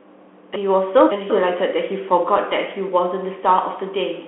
and he was so delighted that he forgot that he wasn't the star of the day